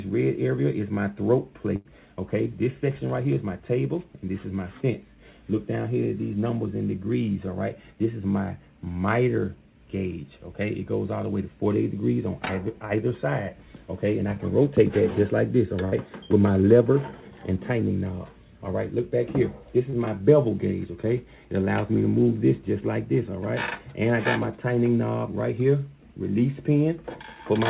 red area is my throat plate, okay? This section right here is my table, and this is my fence. Look down here these numbers in degrees, all right? This is my miter gauge, okay? It goes all the way to 48 degrees on either, either side, okay? And I can rotate that just like this, all right? With my lever and tightening knob. All right, look back here. This is my bevel gauge, okay? It allows me to move this just like this, all right? And I got my tightening knob right here, release pin for my